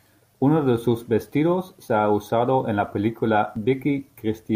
Uno de sus vestidos se ha usado en la película "Vicky